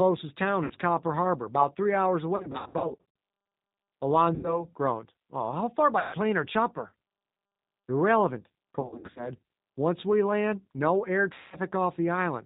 Closest town is Copper Harbor, about three hours away by boat. Alonzo groaned. Oh, how far by plane or chopper? Irrelevant, Colding said. Once we land, no air traffic off the island.